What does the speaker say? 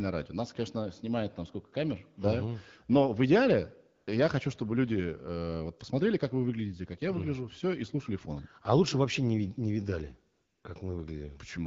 радио. Нас, конечно, снимает там сколько камер, угу. да. Но в идеале я хочу, чтобы люди э, вот посмотрели, как вы выглядите, как я выгляжу, угу. все, и слушали фоном. А лучше вообще не, не видали, как мы выглядим. Почему